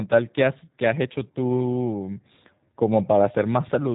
tal, ¿qué has, qué has hecho tú como para ser más